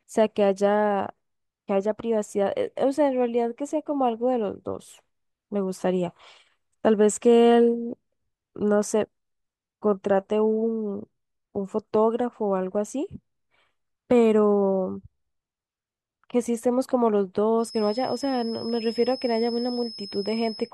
sea, que haya, que haya privacidad. eh, O sea, en realidad que sea como algo de los dos. Me gustaría. Tal vez que él, no sé, contrate un, un fotógrafo o algo así, pero que sí estemos como los dos, que no haya, o sea, no- me refiero a que no haya una multitud de gente